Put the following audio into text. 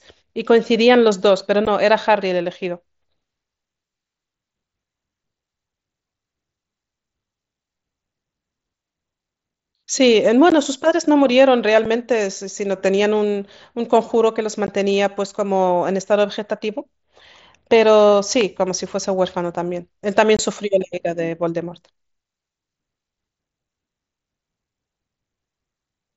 Y coincidían los dos, pero no, era Harry el elegido. Sí, eh, bueno, sus padres no murieron realmente, si- sino tenían un, un conjuro que los mantenía pues como en estado vegetativo, pero sí, como si fuese huérfano también. Él también sufrió la ira de Voldemort.